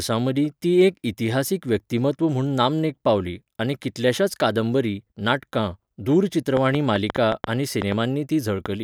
वर्सांमदीं ती एक इतिहासीक व्यक्तिमत्व म्हूण नामनेक पावली आनी कितल्याशाच कादंबरी, नाटकां, दूरचित्रवाणी मालिका आनी सिनेमांनी ती झळकली.